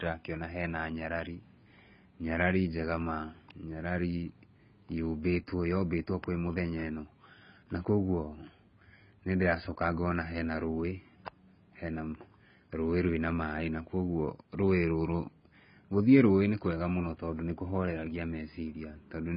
ndĩrakĩona hena nyarari, nyarari njega ma, nyarari yũmbĩtwo yombĩtwo kwĩ mũthenya ĩno. Na koguo, nĩ ndĩracoka ngona hena rũũĩ, hena rũũĩ rwĩna maaĩ. Na koguo rũũĩ rũrũ, gũthiĩ rũũĩ nĩ kwega mũno, tondũ nĩ kũhoreragia meciria. Tondũ